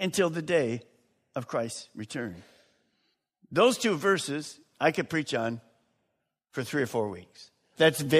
until the day of Christ's return. Those two verses I could preach on for three or four weeks. That's